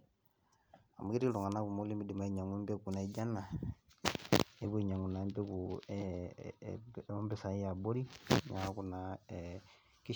amu keti iltunganak kumok lemidim ainyiang'u empeku naijo ena. nepuo ainyiang'u naa empeku too mpisai yiabori, neku naa